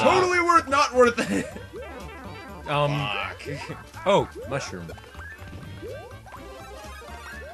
totally worth, not worth it. Um. Fuck. Oh, mushroom.